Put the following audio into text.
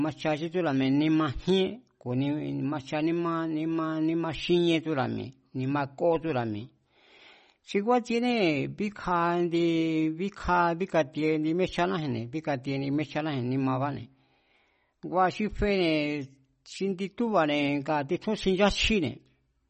majcha xí tsúra̱ mi̱e̱ nima jíén, ku̱ majcha nímá, nimá xíníé tsúra̱ mi̱e̱, nima kó tsúra̱ mi̱e̱. Xi kúatsienée̱ bíkja, bíkatie indi míéjchanáji̱nne̱, bíkatie indi míéjchanáji̱nne̱ nimabáne̱, ngua̱ xi fene̱ indi túba̱ne̱ ngaa̱ titjún xincháchjíne̱,